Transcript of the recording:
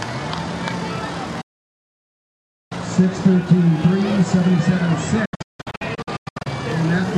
Six thirteen three seventy seven six, and that